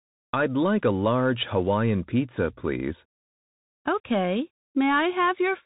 I'd like a large Hawaiian pizza, please. Okay, may I have your